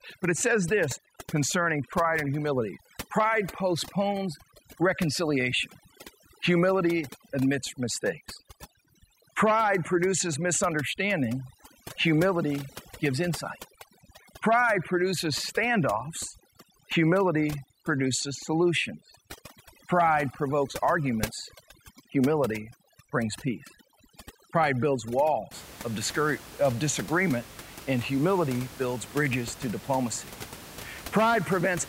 but it says this concerning pride and humility pride postpones reconciliation, humility admits mistakes. Pride produces misunderstanding, humility gives insight. Pride produces standoffs, humility produces solutions. Pride provokes arguments, humility brings peace. Pride builds walls of, disagreement, and humility builds bridges to diplomacy. Pride prevents